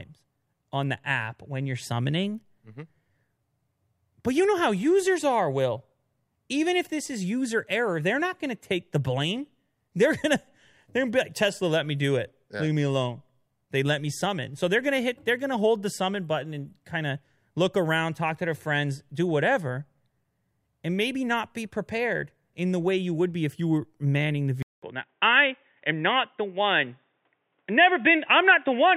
on the app when you're summoning. Mm -hmm. But you know how users are, Will. Even if this is user error, they're not going to take the blame. They're going to, they're going to be like, Tesla, let me do it. Yeah. Leave me alone they let me summon. So they're gonna hit, they're gonna hold the summon button and kind of look around, talk to their friends, do whatever, and maybe not be prepared in the way you would be if you were manning the vehicle. Now, I am not the one, never been, I'm not the one,